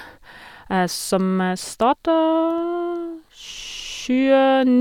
Som starter tjueniende